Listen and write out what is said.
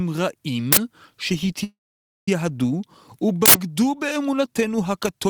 רעים שהתייהדו ובגדו באמונתנו הקתולית